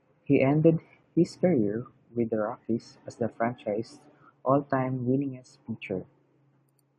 He ended his career with the Rockies as the franchise's all-time winningest pitcher.